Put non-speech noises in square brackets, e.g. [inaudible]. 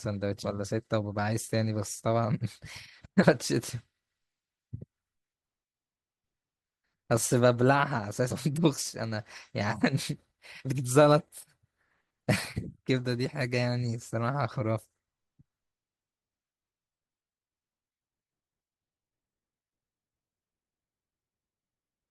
سندوتشات ولا ستة وببقى عايز تاني بس طبعا [laughs] ما بس ببلعها اساسا بطبخش انا يعني [laughs] بتزلط الكبده دي حاجه يعني الصراحه خرافه